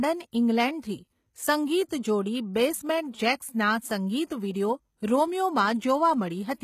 ઇંગ્લેન્ડથી સંગીત જોડી બેસમેન્ટ જેક્સના સંગીત વિડીઓ 'રોમિયો'માં જોવા મળી હતી.